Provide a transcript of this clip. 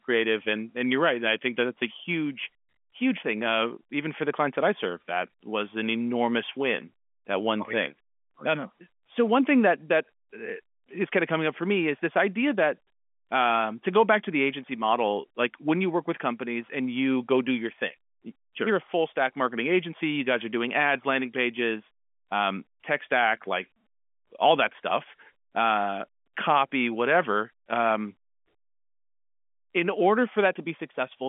creative, and and you're right. I think that that's a huge, huge thing. Uh, even for the clients that I serve, that was an enormous win. That one oh, thing. Yeah. Oh, yeah. So one thing that that uh, is kind of coming up for me is this idea that um, to go back to the agency model, like when you work with companies and you go do your thing, sure. you're a full stack marketing agency. You guys are doing ads, landing pages, um, tech stack, like all that stuff, uh, copy, whatever. Um, in order for that to be successful,